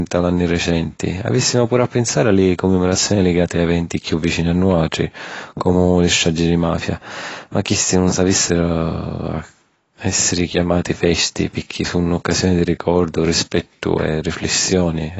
nti l’anni recenti. Avìssimu puru a pinsari a li commemorazioni ligati a eventi chiù vicini a nuàutri, comu li straggi di mafia. Ma chisti nun avìssiru a èssiri chiamati ‘festi’, picchì sunnu occasioni di ricordu, rispettu e riflissioni,